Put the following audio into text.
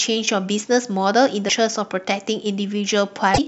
change your business model in the interest of protecting individual privacy